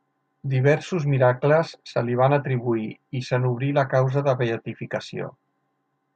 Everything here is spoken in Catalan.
Diversos miracles se li van atribuir i se n'obrí la causa de beatificació.